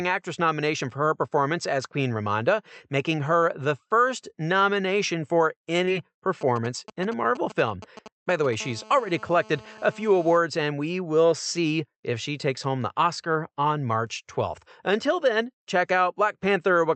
Actress nomination for her performance as Queen Ramonda, making her the first nomination for any performance in a Marvel film. By the way, she's already collected a few awards, and we will see if she takes home the Oscar on March 12th. Until then, check out Black Panther